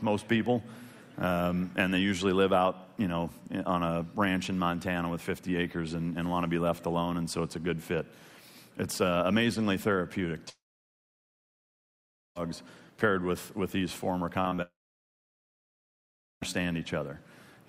most people. Um, and they usually live out, you know, on a ranch in Montana with 50 acres and, and want to be left alone. And so it's a good fit. It's uh, amazingly therapeutic, dogs paired with, with these former combat understand each other.